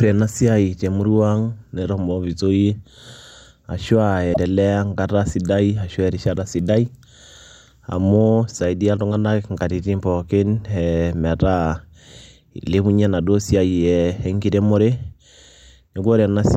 Ore enasiai temurua aang netomokitoi ashu aa enkata sidai amu isaidia ltunganak nkatitin pookin metaa ilepunya enaduo siai enkiremore, neaku ore enasiai